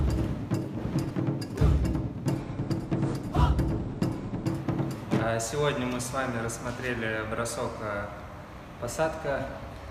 А, сегодня мы с вами рассмотрели бросок а, посадка.